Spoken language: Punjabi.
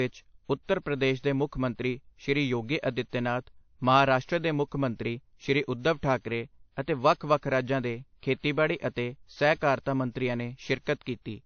ਵਿੱਚ ਉੱਤਰ ਪ੍ਰਦੇਸ਼ ਦੇ ਮੁੱਖ ਮੰਤਰੀ ਸ੍ਰੀ ਯੋਗੀ ਆਦਿੱਤਯ ਨਾਥ, ਮਹਾਰਾਸ਼ਟਰ ਦੇ ਮੁੱਖ ਮੰਤਰੀ ਸ੍ਰੀ ਊਧਵ ਠਾਕਰੇ ਅਤੇ ਵੱਖ-ਵੱਖ ਰਾਜਾਂ ਦੇ ਖੇਤੀਬਾੜੀ ਅਤੇ ਸਹਿਕਾਰਤਾ ਮੰਤਰੀਆਂ ਨੇ ਸ਼ਿਰਕਤ ਕੀਤੀ।